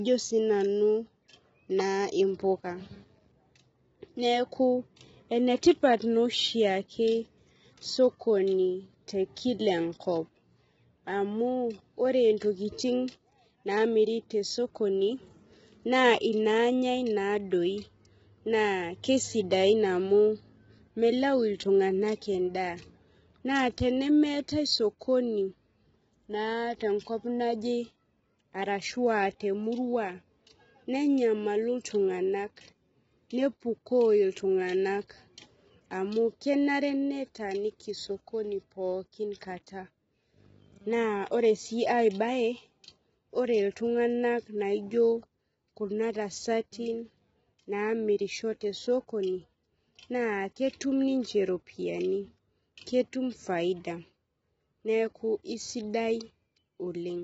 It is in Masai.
sii nanu naa imbuka. Neeku enetipat naa oshi ake sokoni tee kila enkop amu ore ntokitin naamiri te sokoni naa inanyae naadoi naa kisidain amu melau iltung'anak edaa . Na tenemetae sokoni naa tenkop naje arashua temurua, nenyamalu iltung'anak, nepuuko iltung'anak amuu kenare netaniki sokoni pookin kaata naa ore siiae bae, orr iltung'anak naijo kuna tasatin naamirisho tee sokoni naa ketum ninche iropian, ketum faida neeku isidai oleng'.